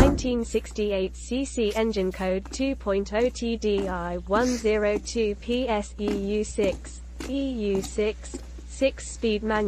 1968 cc engine code 2.0 TDI 102 PSEU6, EU6, 6-speed